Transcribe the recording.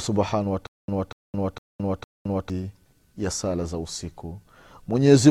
subhanahu ya sala za usiku mwenyezi